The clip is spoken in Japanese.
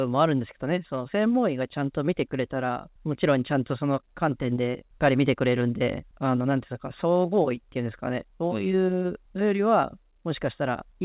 分もあるんですけどね、その専門医がちゃんと見てくれたら、もちろんちゃんとその観点でしっかり見てくれるんで、あの、なんていうか、総合医っていうんですかね、そういうのよりは、もしかしたら